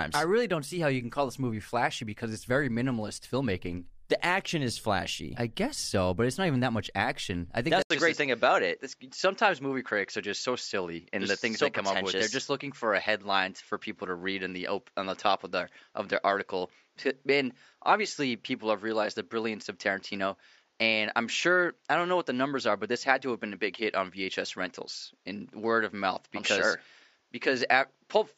I really don't see how you can call this movie flashy because it's very minimalist filmmaking. The action is flashy. I guess so, but it's not even that much action. I think that's, that's the great thing about it. This, sometimes movie critics are just so silly in the things so they come up with. They're just looking for a headline for people to read in the op- on the top of their of their article. And obviously, people have realized the brilliance of Tarantino. And I'm sure I don't know what the numbers are, but this had to have been a big hit on VHS rentals and word of mouth because sure. because at Pulp